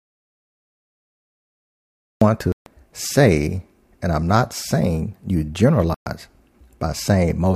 want to say, and I'm not saying you generalize by saying most